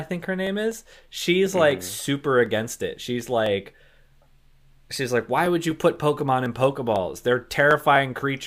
think her name is. She's like mm. super against it. She's like she's like why would you put Pokemon in Pokeballs? They're terrifying